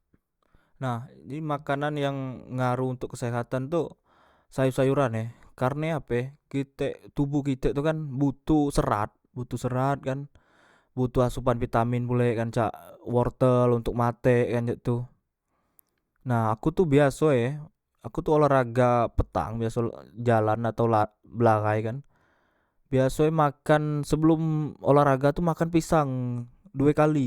Nah di makanan yang ngaroh ontok kesehatan tu sayor sayoran e karne ape kitek tubuh kitek tu kan butuh serat butuh serat kan butuh asupan pitamin pulek kan cak e wortel untuk mate kan cak tu nah kutu biasoe aku tu olahraga petang biaso jalan atau la belahai kan biaso e makan sebelom olahraga tu makan pisang due kali